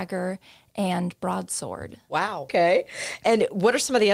dagger, and broadsword. Wow. Okay. And what are some of the